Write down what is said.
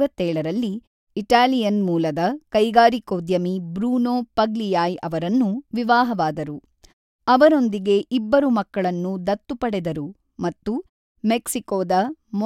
ಐವತ್ತೇಳರಲ್ಲಿ Italian ಮೂಲದ ಕೈಗಾರಿಕೋದ್ಯಮಿ Bruno Pagliai ಅವರನ್ನು ವಿವಾಹವಾದರು, ಅವರೊಂದಿಗೆ ಇಬ್ಬರು ಮಕ್ಕಳನ್ನು ದತ್ತು ಪಡೆದರು ಮತ್ತು ಮೆಕ್ಸಿಕೋದ